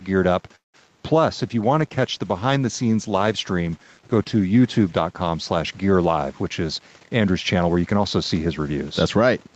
geared up Plus, if you want to catch the behind-the-scenes live stream, go to youtube.com slash gearlive, which is Andrew's channel, where you can also see his reviews. That's right.